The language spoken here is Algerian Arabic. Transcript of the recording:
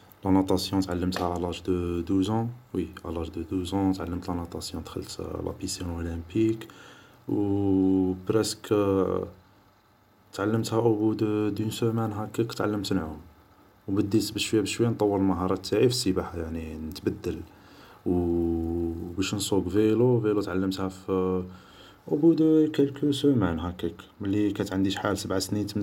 ﻿لا ناطاسيون تعلمتها ا لاج دو دوزان؟ وي الاج دو دوزون تعلمت لا ناطاسيون، دخلت لا بيسين اولامبيك، و برسك تعلمتها اوبو دو دون سومان هاكك تعلمت نعوم. و بديت بشوي بشوي نطور المهارات تاعي في السباحة، يعني نتبدل و باش نسوق فيلو، فيلو تعلمتها ف اوبو دو كالك سومان هاكك ملي كانت عندي شحال، سبع سنين تمن